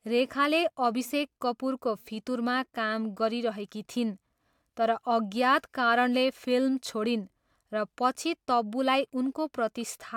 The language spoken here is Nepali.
रेखाले अभिषेक कपुरको फितुरमा काम गरिरहेकी थिइन्, तर अज्ञात कारणले फिल्म छोडिन् र पछि तब्बूलाई उनको प्रतिस्थापनका